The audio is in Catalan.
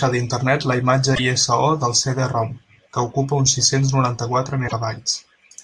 d'Internet la imatge ISO del CD-ROM, que ocupa uns sis-cents noranta-quatre megabytes.